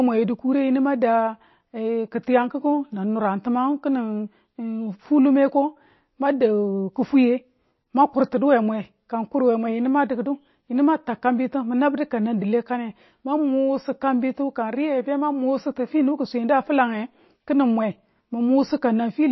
mwe we dikure yinu mang daa kitayan kiku nin nuran timangu kini fulumeko ma dau kifwiye man kurtinu we mwe ka n kur we mwe yinu ma dikdu yinu mang tab kambitu mi̱ nabdu kanan di̱le kane mang musu kambitu kan riye be mang musu ti finu nibu ki swenda filange kini mwe mi̱n musu ka nang file